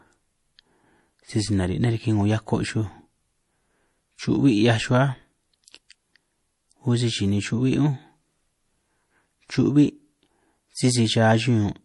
sisi nari' ne' riki 'ngo hiako' chuj, chu'bi' 'hiaj chuj áj, huin si chi'i ni chu'bi' únj, chu'bi' sisi cha chuj un'